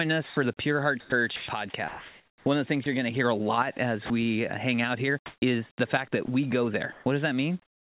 us for the Pure Heart Church podcast. One of the things you're going to hear a lot as we uh, hang out here is the fact that we go there. What does that mean?